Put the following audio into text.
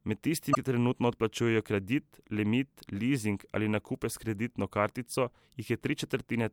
Med tistimi, ki trenutno odplačujejo kredit, limit, lizing ali nakupe s kreditno kartico, jih je tri četrtine